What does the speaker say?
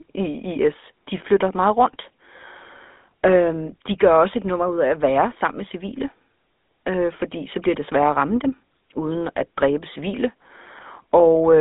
i IS, de flytter meget rundt. Øh, de gør også et nummer ud af at være sammen med civile, øh, fordi så bliver det sværere at ramme dem, uden at dræbe civile. Og,